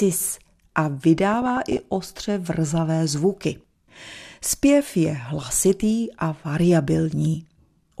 a vydává i ostře vrzavé zvuky. Zpěv je hlasitý a variabilní.